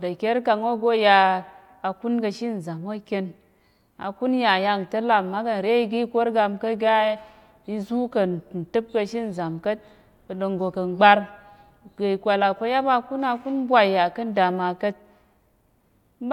de kyér kang ogo ó ya akún ka̱ she nzam ó kyen, akún yà nyang te làm mma kà̱ nre oga ikórgam ká̱ oga izú ka̱ ka̱ ntə́p ka̱ she nzam ka̱t, uda nggo kà̱ ngbar. N ga ìkwalàk pa̱ n yáp akún akún bwai yà ká̱ adama ka̱t. M ɓa